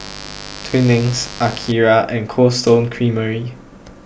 Twinings Akira and Cold Stone Creamery